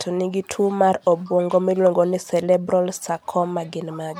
nigi tuwo mar obwongo miluongo ni Cerebral sarcoma gin mage?